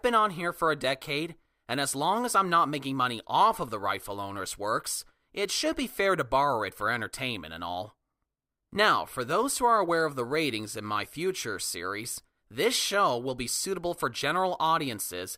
been on here for a decade, and as long as I'm not making money off of the rifle owner's works, it should be fair to borrow it for entertainment and all. Now, for those who are aware of the ratings in my future series, this show will be suitable for general audiences